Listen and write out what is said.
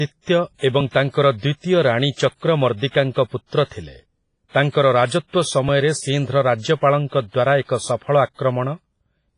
ଏବଂ ତାଙ୍କର ଦ୍ୱିତୀୟ ରାଣୀ ଚକ୍ରମର୍ଦିକାଙ୍କ ପୁତ୍ର ଥିଲେ । ତାଙ୍କର ରାଜତ୍ୱ ସମୟରେ ସିନ୍ଧ୍‌ର ରାଜ୍ୟପାଳଙ୍କ ଦ୍ୱାରା ଏକ ସଫଳ ଆକ୍ରମଣ